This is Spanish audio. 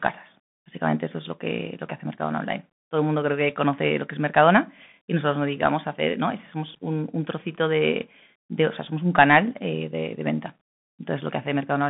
casas. Básicamente, eso es lo que, lo que hace Mercadona Online. Todo el mundo creo que conoce lo que es Mercadona y nosotros nos dedicamos a hacer, ¿no? somos un, trocito de, o sea, somos un canal eh, de, venta. Entonces, lo que hace Mercadona